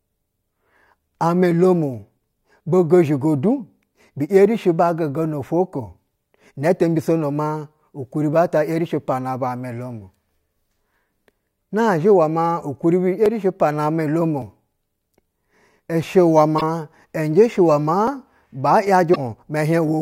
Amɛ domu ogozhigo du bi ‘yerishi ba giga no fwo ko. inɛ tɛ mbisono ma ukuribi ata ‘yeri shi pana bu aniɛdan. Nazhɛ wɛ ma ukuribi erishi pana amɛ domu ishɛ wɛ shɛ wɛ ma baa ‘yajɛ ɛ hiɛɧ wɛ